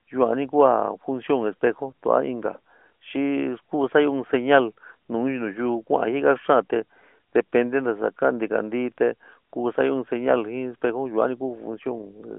yuan ni kuú a funcion espejú tua inka xi ku sa'ayo in señal nu in nayɨú kuan jiká xaán te depende ntasa kaá ndikantɨ te kuú sa'ayo in señal jin espejo yuan ni ku in funcion